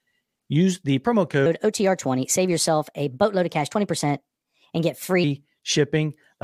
use the promo code OTR20, save yourself a boatload of cash, 20%, and get free shipping. The